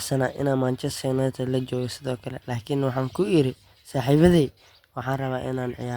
faraxsanaa inaan Manchester United la joogo sidoo kale, laakiin waxaan ku iri saaxiibbaday: waxaan rabaa inaan